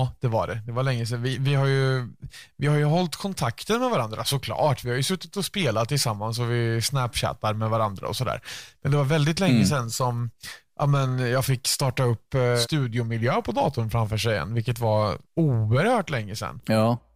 det var det. Det var länge sedan. Vi, vi, har ju, vi har ju hållit kontakten med varandra såklart. Vi har ju suttit och spelat tillsammans och vi snapchattar med varandra och sådär. Men det var väldigt länge mm. sedan som ja, men jag fick starta upp eh, studiomiljö på datorn framför sig igen, vilket var oerhört länge sedan. Ja,